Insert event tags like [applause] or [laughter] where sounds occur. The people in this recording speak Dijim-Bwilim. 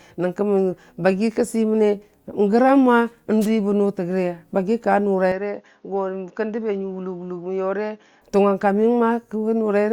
bərki bagi kə swiməne, n gran [unintelligible] n dwibə nʊtərə gw, bagi ka nʊraire go kən dab nyʊ wʊlog wʊlog mən yʊre tʊnganka məying [unintelligible] kə rʊraire